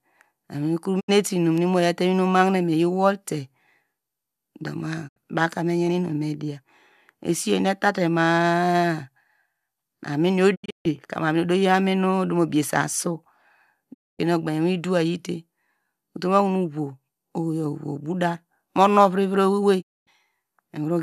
mi menete inum, imo eyate nu inum mahine eyi wolte do ma bawka me yan inum midiya, esiyo eni etate ma- a, amuyor odire, ka amin odoyi onu odu biyese asu ekrenu ogbaanke iwindu iyete, utum okonu uvuwo ohoyo uvuwo uba dar mu nuvri oyei, migen